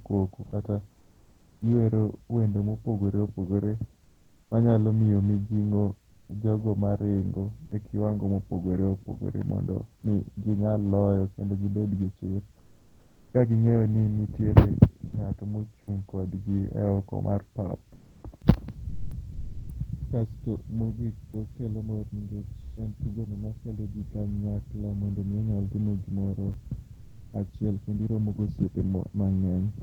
koko kata giwero wende mopogore opogore manyalo miyo mijing'o jogo maringo e kiwango m,opogore opogore mondo mi ginyal loyo kendo gibed gi chir ka ging'eyo ni nitiere ng'ato mochung' kodgi e oko mar pap. Kasto mogik okelo mor nikech en tugono makelo ji kanyakla mondo mi onyal timo gimoro achiel kendo iromo gi osiepe mang'eny.